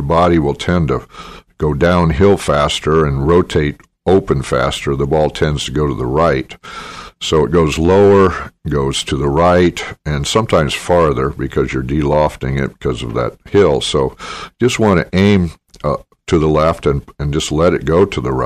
body will tend to go downhill faster and rotate open faster, the ball tends to go to the right. So it goes lower, goes to the right, and sometimes farther because you're delofting it because of that hill. So just want to aim uh, to the left and, and just let it go to the